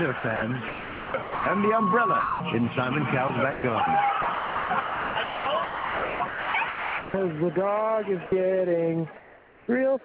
her fans. And the umbrella in Simon Cowell's back garden. Because the dog is getting real